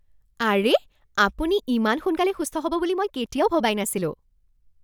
আৰে! আপুনি ইমান সোনকালে সুস্থ হ'ব বুলি মই কেতিয়াও ভবাই নাছিলোঁ।